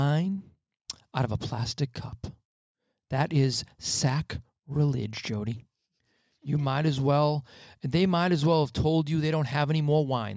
wine out of a plastic cup. That is sacrilege, Jody. You might as well, they might as well have told you they don't have any more wine.